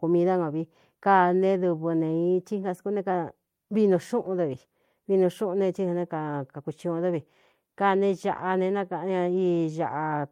kūmi dá ga vi kaa ne dɨvɨ neī vínu xúꞌun dɨ́ vi vinu xûꞌun ne tí jan né kakakuciuon ndó́ vi ka ne ñaꞌa ne nákaꞌan ña i ñaꞌa